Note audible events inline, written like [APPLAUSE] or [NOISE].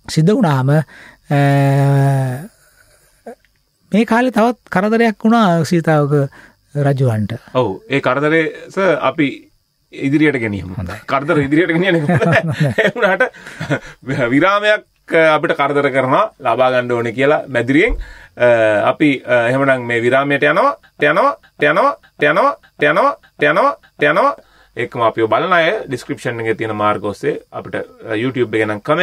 සිද්ධ වුණාම මේ කාලෙ තවත් කරදරයක් වුණා සීතාවක රජුවන්ට ඔවු ඒ කරදරේස අපි ඉදිරියට ගැනීම කරදර ඉදිරියට ගැන එනට [LAUGHS] [LAUGHS] විරාමයක් අපිට කරදර කරන ලබාගණ්ඩ ඕන කියලා මැදිරියෙන් අපි එහෙමනම් මේ විරාමයට යනවා ඒකම අපි බලන අය ඩිස්ක්‍රිප්ෂන් එකේ තියෙන මාර්ග ඔස්සේ අපිට YouTube එකේ නම් කමෙන්ට්